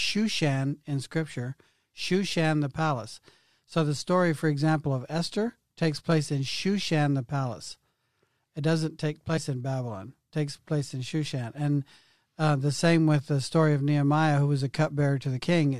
Shushan in scripture, Shushan the palace. So the story, for example, of Esther takes place in Shushan the palace. It doesn't take place in Babylon. It takes place in Shushan. And uh, the same with the story of Nehemiah, who was a cupbearer to the king.